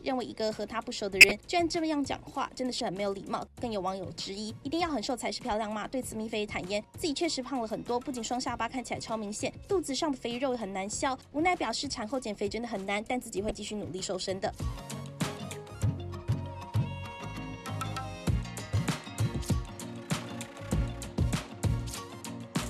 认为一个和她不熟的人居然这么样讲话，真的是很没有礼貌。更有网友质疑：一定要很瘦才是漂亮吗？对此，咪菲也坦言自己确实胖了很多，不仅双下巴看起来超。明显，肚子上的肥肉很难消。无奈表示，产后减肥真的很难，但自己会继续努力瘦身的。